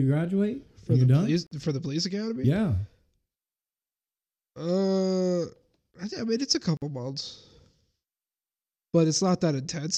graduate for the done? police for the police academy. Yeah, uh, I mean, it's a couple months, but it's not that intensive.